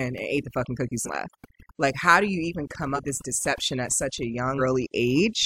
and ate the fucking cookies left. Like, how do you even come with this deception at such a young, early age?